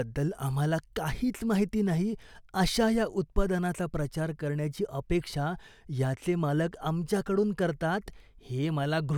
आम्हाला काहीच माहिती नाही अशा या उत्पादनाचा प्रचार करण्याची अपेक्षा याचे मालक आमच्याकडून करतात हे मला